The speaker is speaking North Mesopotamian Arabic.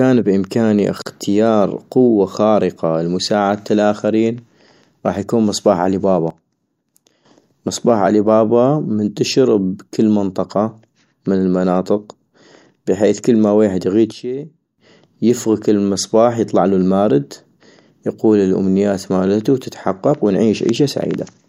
كان بإمكاني اختيار قوة خارقة لمساعدة الآخرين غاح يكون مصباح علي بابا ، مصباح علي بابا منتشر بكل منطقة من المناطق، بحيث كلما ويحد يغيد شي يفغك المصباح يطلعلو المارد يقول الامنيات مالتو وتتحقق ، ونعيش عيشة سعيدة